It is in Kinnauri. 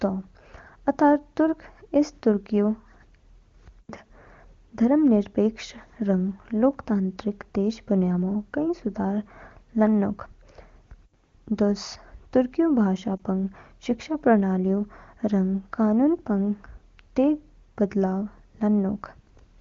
तो। अतातुर्क इस तुर्कीऊ इद धर्मनिरपेक्ष रंग लोकतांत्रिक देश बन्यामो कई सुधार लानोग। दूस तुर्कीऊ भाषा, पंग शिक्षा प्रणालीऊ रंग कानूनों पंग तेग बदलाव लानोग।